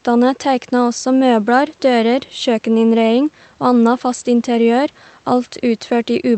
teikna også møblar, dører, kjøkeninnreiing og anna fast interiør, alt utført i